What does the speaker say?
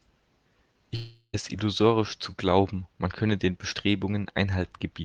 Ich es illusorisch zu glauben, man könne den Bestrebungen Einhalt gebieten.